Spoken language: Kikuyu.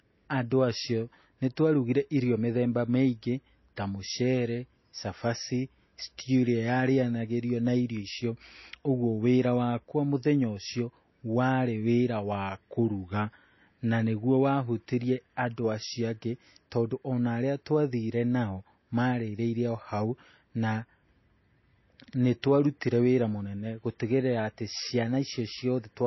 andũ acio, nĩ twa rugire irio mĩthemba mĩingĩ ta mũcere, cabaci , stew ĩrĩa yarĩanagĩrio na irio icio, ũgwo wĩra wakwa mũthenya ũcio warĩ wĩra wa kũruga , na nĩgwo wahutirie andũ acio angĩ , tondũ ona arĩa twathire nao marĩrĩire o hau, na nĩ twarutire wĩra mũnene gũtigĩrĩra atĩ ciana icio ciothe